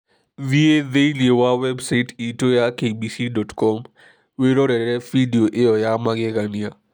Thiĩ thĩinĩ wa website itũ ya kbc.com wĩrorere bindiũ ĩyo ya magegania.